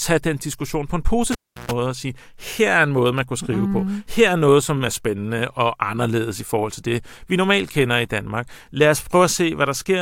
tage den diskussion på en positiv måde og sige, her er en måde, man kunne skrive mm. på. Her er noget, som er spændende og anderledes i forhold til det, vi normalt kender i Danmark. Lad os prøve at se, hvad der sker,